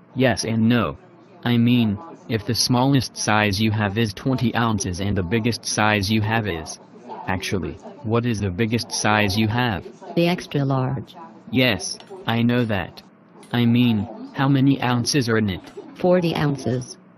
Yes and no. I mean, if the smallest size you have is 20 ounces and the biggest size you have is... Actually, what is the biggest size you have? The extra large. Yes, I know that. I mean, how many ounces are in it? 40 ounces.